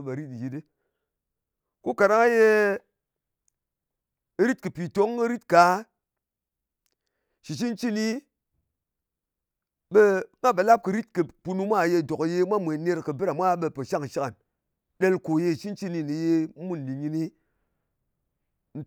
ɓe rit nyit ɗɨ. Ko kaɗang ye rit kɨ pìtong kɨ rit ka. shɨ cɨncɨni ɓe ngo pò lap kɨ rit kɨ punu mwa ye dòk ye mwa mwen ner kɨ ɓi ɗa mwa a, ɓe pò shangshɨk ngan, ɗel kò ye shɨ cɨncɨni ye mun nɗìn kɨni. Mpì